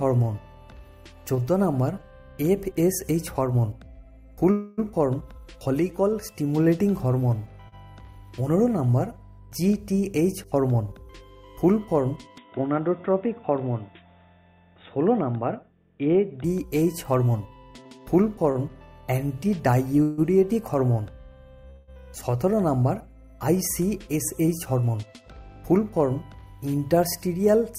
hormone চোদ্দো নম্বর FSH hormone full form follicle stimulating hormone পনেরো নম্বর GTH hormone full form gonadotropic hormone ষোলো number ADH hormone full form anti ডাইউরিয়েটিক hormone সতেরো number ICSH hormone full form ইন্টারস্টিরিয়াল